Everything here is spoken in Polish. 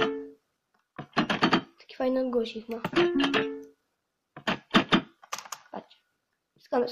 Taki fajny guzik ma. Damy